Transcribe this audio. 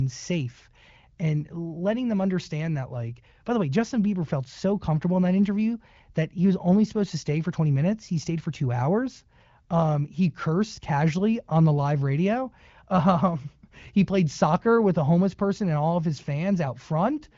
safe and letting them understand that like by the way justin bieber felt so comfortable in that interview that he was only supposed to stay for 20 minutes he stayed for two hours um, he cursed casually on the live radio um, he played soccer with a homeless person and all of his fans out front